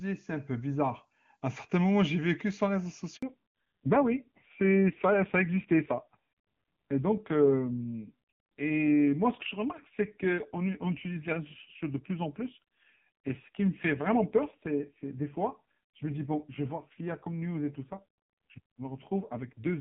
dis, c'est un peu bizarre. À un certain moment, j'ai vécu sans réseaux sociaux. Ben oui, c'est ça, ça existait ça. Et donc, euh, et moi, ce que je remarque, c'est qu'on on utilise les réseaux sociaux de plus en plus. Et ce qui me fait vraiment peur, c'est c'est des fois, je me dis, bon, je vais voir ce qu'il y a comme news et tout ça. Je me retrouve avec deux